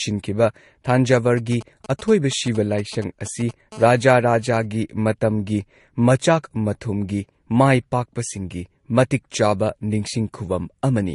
ꯂꯣꯏꯁꯤꯟꯈꯤꯕ ꯊꯟꯖꯥꯚꯔꯒꯤ ꯑꯊꯣꯏꯕ ꯁꯤꯕ ꯂꯥꯢꯁꯪ ꯑꯁꯤ ꯔꯥꯖꯥꯔꯥꯖꯥꯒꯤ ꯃꯇꯝꯒꯤ ꯃꯆꯥꯛ ꯃꯊꯨꯝꯒꯤ ꯃꯥꯏꯄꯥꯛꯄꯁꯤꯡꯒꯤ ꯃꯇꯤꯛ ꯆꯥꯕ ꯅꯤꯡꯁꯤꯡ ꯈꯨꯚꯝ ꯑꯃꯅꯤ꯫